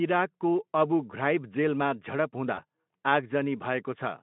इराकको Abu Ghraib जेलमा झडप हुँदा आगजनी भएको छ।